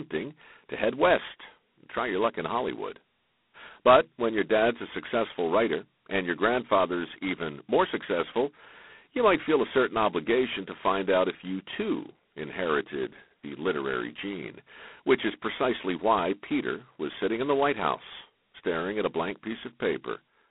tempting to head west and try your luck in Hollywood. But when your dad's a successful writer and your grandfather's even more successful, you might feel a certain obligation to find out if you too inherited the literary gene, which is precisely why Peter was sitting in the White House, staring at a blank piece of paper,